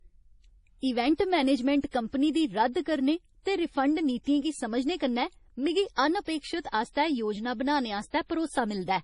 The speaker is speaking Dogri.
इवेंट मैनेजमेंट कंपनी दी रद्द करने ते रिफंड नीतियें गी समझने कन्नै मिगी अनअपेक्षत आस्तै योजना बनाने आस्तै भरोसा मिलदा